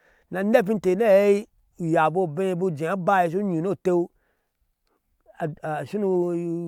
in anɛpinte ni aei uyabu obei bik ujea abai shu nyi ni otew shunu